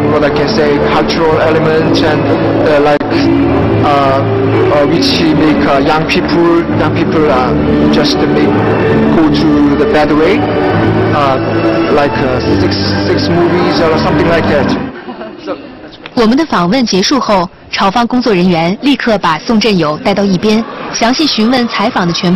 what I can say, cultural element and uh, like uh, uh which make uh, young people, young people uh, just make, go to the bad way, like six, six movies or something like that. 我们的访问结束后，朝方工作人员立刻把宋振友带到一边，详细询问采访的全